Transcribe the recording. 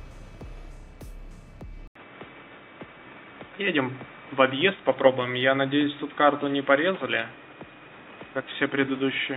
Едем в объезд попробуем. Я надеюсь, тут карту не порезали, как все предыдущие.